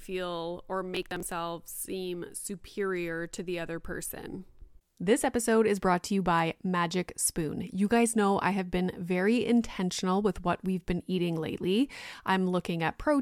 feel or make themselves seem superior to the other person. This episode is brought to you by Magic Spoon. You guys know I have been very intentional with what we've been eating lately. I'm looking at